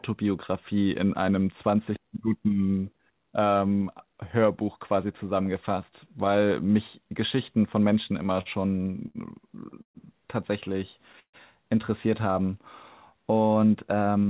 Autobiografie in einem zwanzig Minuten ähm, Hörbuch quasi zusammengefasst, weil mich Geschichten von Menschen immer schon tatsächlich interessiert haben. Und ähm,